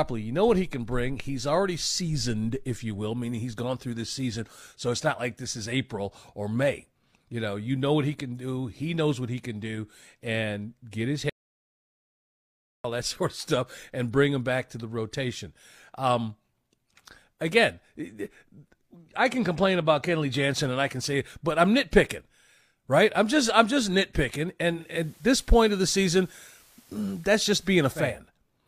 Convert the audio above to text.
properly. You know what he can bring. He's already seasoned, if you will, meaning he's gone through this season. So it's not like this is April or May. You know, you know what he can do. He knows what he can do, and get his head all that sort of stuff, and bring him back to the rotation. Um, again, I can complain about Kenley Jansen, and I can say, but I'm nitpicking, right? I'm just I'm just nitpicking, and at this point of the season, mm, that's just being a fan.